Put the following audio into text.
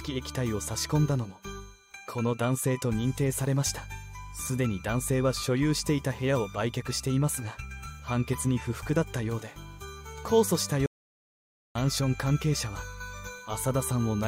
き液体を差し込んだのもこの男性と認定されましたすでに男性は所有していた部屋を売却していますが判決に不服だったようで控訴したよマンション関係者は浅田さんを悩